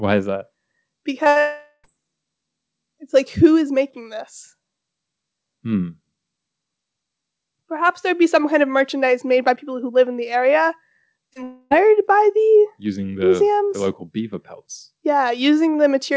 Why is that? Because it's like, who is making this? Hmm. Perhaps there'd be some kind of merchandise made by people who live in the area, inspired by the using the, museums. the local beaver pelts. Yeah, using the